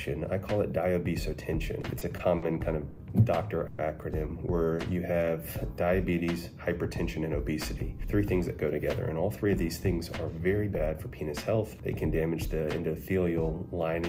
I call it diabesotension. It's a common kind of doctor acronym where you have diabetes, hypertension, and obesity. Three things that go together. And all three of these things are very bad for penis health. They can damage the endothelial lining